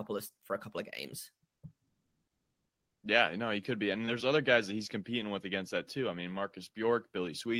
couple of for a couple of games. Yeah, no, he could be. And there's other guys that he's competing with against that too. I mean, Marcus Bjork, Billy Sweezey,